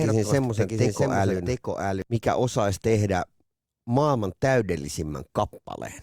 ehdottomasti tekisin semmoisen tekoälyn, mikä osaisi tehdä maailman täydellisimmän kappaleen.